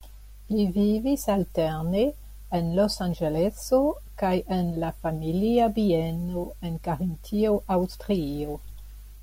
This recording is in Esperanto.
Li vivis alterne en Losanĝeleso kaj en la familia bieno en Karintio, Aŭstrio.